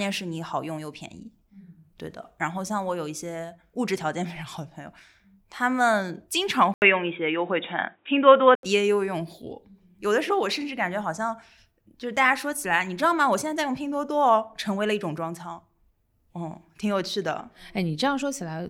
键是你好用又便宜。对的。然后像我有一些物质条件非常好的朋友，他们经常会用一些优惠券，拼多多 DAU 用户。有的时候我甚至感觉好像就是大家说起来，你知道吗？我现在在用拼多多哦，成为了一种装仓。嗯，挺有趣的。哎，你这样说起来，